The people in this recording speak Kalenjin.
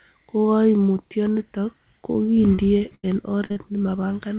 koimutioniton kokindie en oret nemapanganat.